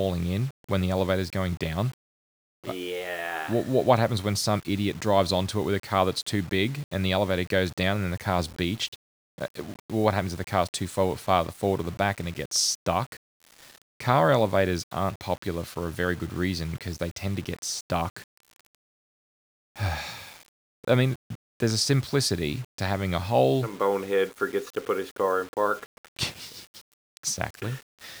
falling in when the elevator is going down? Yeah. What, what, what happens when some idiot drives onto it with a car that's too big and the elevator goes down and then the car's beached? Uh, what happens if the car's too forward, the forward or the back and it gets stuck? Car elevators aren't popular for a very good reason because they tend to get stuck. I mean, there's a simplicity to having a whole. Some bonehead forgets to put his car in park. exactly.